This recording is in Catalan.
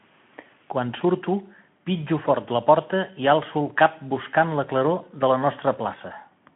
Quan surto, pitjo fort la porta i alço el cap buscant la claror de la nostra plaça.